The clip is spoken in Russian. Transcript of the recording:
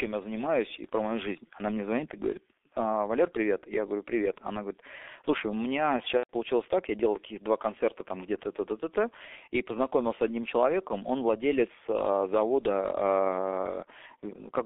чем я занимаюсь и про мою жизнь. Она мне звонит и говорит, «А, Валер, привет. Я говорю, привет. Она говорит, слушай, у меня сейчас получилось так, я делал каких-то два концерта там где-то, т -т -т -т, и познакомился с одним человеком, он владелец э, завода, как